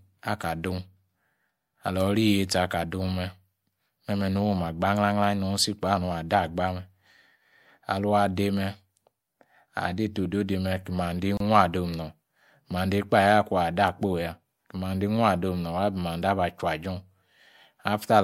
aka dun. alwa’ wuri iyestsi aka dunme'ẽne nwaba-to me agba'ngla. ngla inu- isi kpa nwa ade'agba'me’ alwa’ de'me, anyeita odo deme ki mande inwu. adomna. wa bi mande abachww ajijwn after